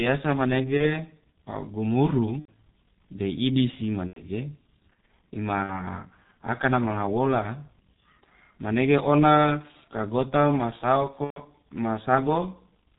biasa manege o gumuru de idisi manege ima akana manga wola manege ona ka gota ma saoko ma sago